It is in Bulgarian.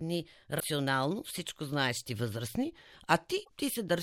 едни рационално, всичко знаещи възрастни, а ти, ти се държиш